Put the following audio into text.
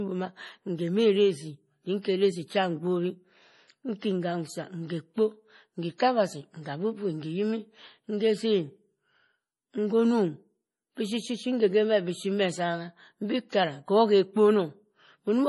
duma nheg kah razi nkeh razi kwam nbowi nki gam sa nhe pkpo nhe itawazi nhe sbubuchi ngi ihimi ngeh zain onhu nung bi shi shi nhe meh esangha nbi kahn kuh hey kpon noh moh omoh